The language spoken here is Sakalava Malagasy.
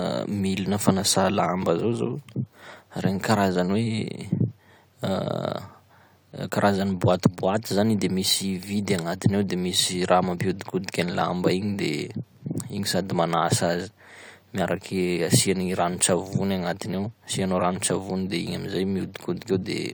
milina fanasa lamba zao zao regny karazany hoe karazany boatiboaty zany i de misy vide agnatiny ao, de misy raha mampihodinkodiky an'ny lamba igny, de igny sady manasa azy, miaraky asian'igny ranon-tsavony agnatiny ao, asianao ranon-tsavony de igny amizay mihodinkodiky eo de